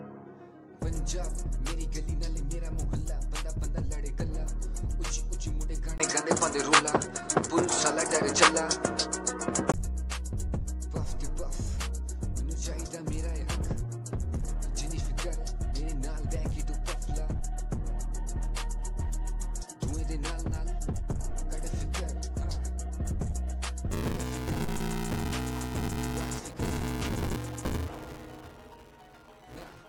पंजाब मेरी गली नाली मेरा मोहल्ला ना